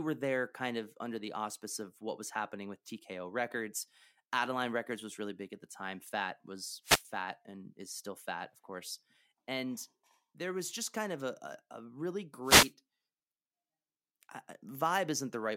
were there kind of under the auspice of what was happening with TKO Records. Adeline Records was really big at the time. Fat was fat and is still fat, of course. And there was just kind of a, a, a really great uh, vibe, isn't the right